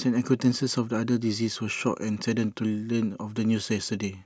and acquaintances of the other deceased were shocked and saddened to learn of the news yesterday